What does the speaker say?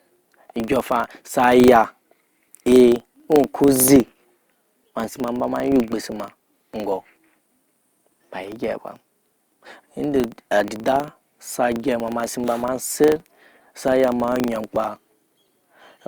odyɔŋ sa ya ee o we oŋke oze ema si mba ma mba ya ogbose ŋgo b egei b ende adida sa gyɛp ema ba ma set sa ya ema onyamkpa